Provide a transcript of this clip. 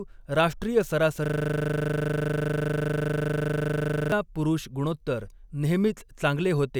राष्ट्रीय सरासरीच्या पुरुष गुणोत्तर नेहमीच चांगले होते